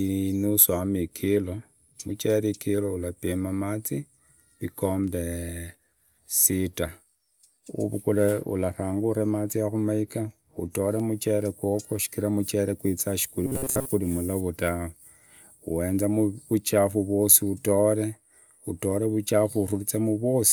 nusu no ikilo muchele inusu ulapima mazi vinombe sita uvuhule ularanga uree mazi yago kumaiga ugoree muchele gavogwo shichira muchere kuriweza huri mularu tawe uenze muvuchafu vwosi utore vuchafu uturitze mu rwasi